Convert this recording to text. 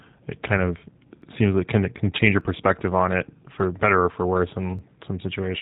it kind of seems like can can change your perspective on it for better or for worse in some situations